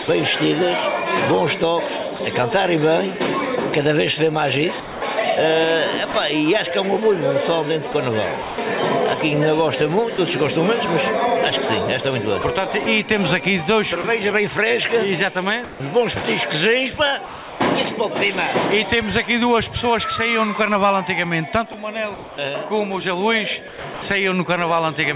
bem vestidas, bons toques, a cantarem bem cada vez se vê mais isso. Uh, epá, e acho que é orgulho boa evolução dentro do Carnaval. Aqui não gosta muito, outros gostam menos, mas acho que sim, esta é muito boa. Portanto, e temos aqui dois. Cerveja bem fresca. Exatamente. Uns bons petisquezinhos, pá. E temos aqui duas pessoas que saíam no carnaval antigamente, tanto o Manel é. como o José Luís saíam no carnaval antigamente.